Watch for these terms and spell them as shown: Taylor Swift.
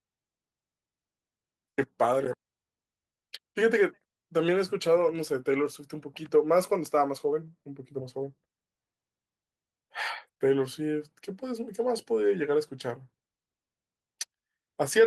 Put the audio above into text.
qué padre. Fíjate que también he escuchado, no sé, Taylor Swift un poquito, más cuando estaba más joven, un poquito más joven. Taylor Swift, ¿qué puedes, qué más puede llegar a escuchar? Así